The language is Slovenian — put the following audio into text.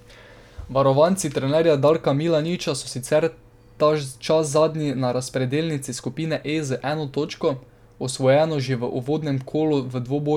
Varovanci trenerja Darka Milaniča so sicer ta čas zadnji na razpredelnici skupine E z eno točko, osvojeno že v uvodnem kolu v dvoboju